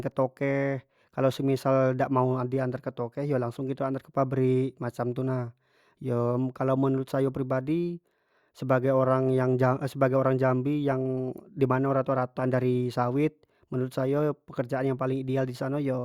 ke tokeh kalua semisal dak mau di antar ke tokeh yo langsun kito antar ke pabrik yo macam tu nah, yo kalua menurut sayo pribadi sebagai orang yang ja sebagai orang jambi dimano rato rato dari sawit, menurut sayo usaho yang paling ideal di situ yo